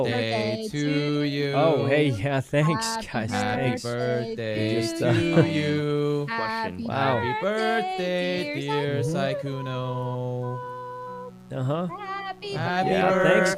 birthday to, you. Oh, hey, yeah, thanks, happy guys. Happy thanks. birthday Just, uh, to you. Question. Wow. Happy birthday, dear Sykkuno. Uh huh. Happy happy yeah, thanks,